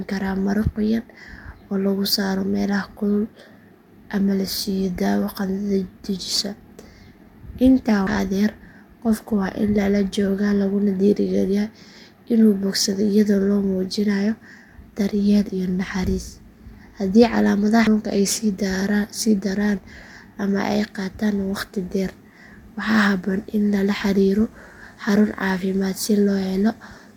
karaa maro qoyan oo lagu saaro meelaha kulul ama la siiyo daawo qandhada dejisa. Intaa waxaa dheer qofka waa in lala joogaa laguna dhiirrigeliyaa inuu bogsado iyadoo loo muujinayo daryeel iyo naxariis. Haddii calaamadaha xanuunka ay sii daraan ama ay qaataan waqti dheer waxaa habboon in lala xiriiro xarun caafimaad si loo helo